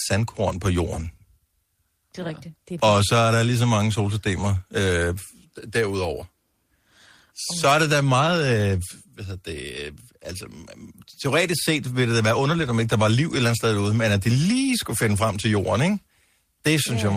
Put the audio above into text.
sandkorn på jorden. Det er rigtigt. Det er og så er der lige så mange solsystemer øh, derudover. Oh. Så er det da meget... Øh, hvad hedder det, øh, altså, teoretisk set ville det da være underligt, om ikke der var liv et eller andet sted derude, men at det lige skulle finde frem til jorden, ikke? Det synes ja. jeg